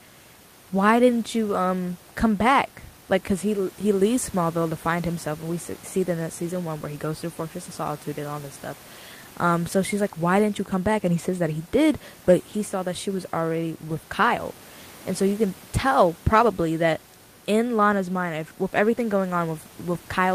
why didn't you um come back? like because he he leaves smallville to find himself and we see then that season one where he goes to the fortress of solitude and all this stuff um so she's like why didn't you come back and he says that he did but he saw that she was already with kyle and so you can tell probably that in lana's mind if, with everything going on with with kyle